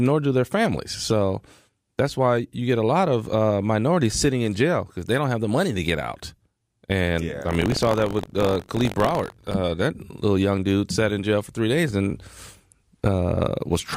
nor do their families. So that's why you get a lot of uh, minorities sitting in jail because they don't have the money to get out. And yeah. I mean, we saw that with uh, Kalief Browder. Uh, that little young dude sat in jail for three days and uh, was